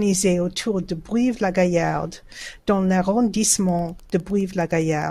organisé autour de Brive-la-Gaillarde dans l'arrondissement de Brive-la-Gaillarde.